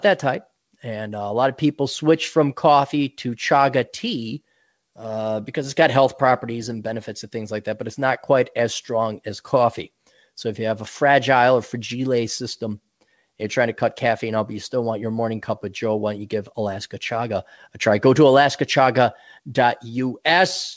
that type. And uh, a lot of people switch from coffee to chaga tea uh, because it's got health properties and benefits and things like that, but it's not quite as strong as coffee. So if you have a fragile or fragile system, you're trying to cut caffeine out, but you still want your morning cup of Joe, why don't you give Alaska Chaga a try? Go to alaskachaga.us.